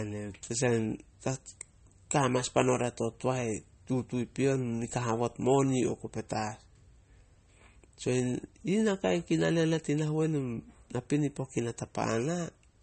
Ka manas pan oria to toae tutu pion nika haobot, moni oku petas. So, yi naka kei kinan yana tin nahuenu napinipo kei na tapa ana.